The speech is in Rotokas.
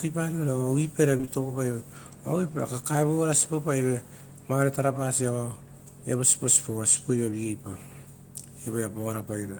uvuipe ra tokipaive ora kakaeivare sipo paive vare tarapaso evo siposipo aoa sipoiva vigei pa, evoia pogarapairaa,